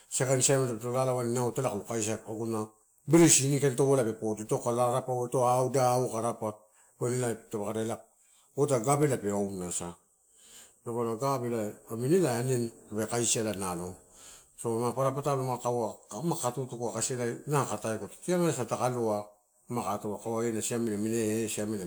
sakain siamela tape lalauela wain ina kailo kaisia aguna blesin inikain torola pe podo ito kai lao takaua ito ida auai kai arapa ela pa kadaia ota gavela pe aunasala dapaua gave ela amini ela aniani tu kaisiala so a paparapatalo ma kaua ma kaka kaka tutukua kasi ina. Ka ataeguto siamelasa ma taka aloa, ma kain ena siamela namini eh, ena siamela